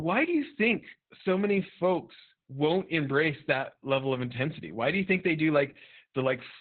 why do you think so many folks won't embrace that level of intensity? Why do you think they do like the like